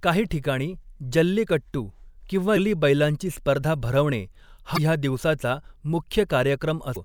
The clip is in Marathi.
काही ठिकाणी, जल्लीकट्टू, किंवा जंगली बैलांची स्पर्धा भरवणे, हा ह्या दिवसाचा मुख्य कार्यक्रम